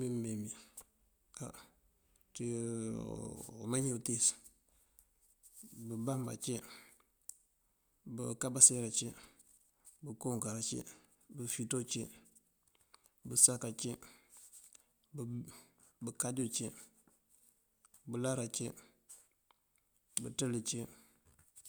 mímeemí á ţí umee njí utíis: bëbamb ací, bëkabaseera cí, bëkookar, bëfito cí, bësak ací, bëkajú cí, bëláara cí, bëţëli cí,